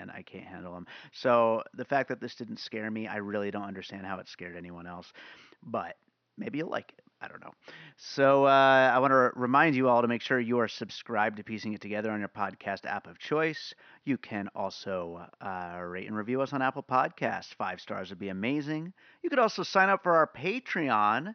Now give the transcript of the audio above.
I can't handle them. So the fact that this didn't scare me, I really don't understand how it scared anyone else. But maybe you'll like it. I don't know. So uh, I want to remind you all to make sure you are subscribed to Piecing It Together on your podcast app of choice. You can also uh, rate and review us on Apple Podcasts. Five stars would be amazing. You could also sign up for our Patreon,